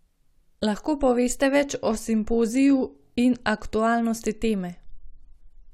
Lahko poveste več o simpoziju in aktualnosti teme?